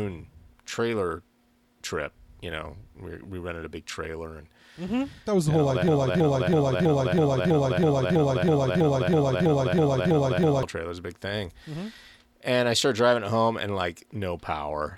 trailer trip. You know, we, we rented a big trailer and mm-hmm. that was the whole idea, trailer is a big thing. Mm-hmm. And I started driving it home, and like no power,